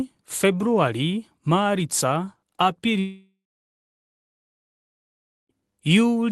february march apilili juli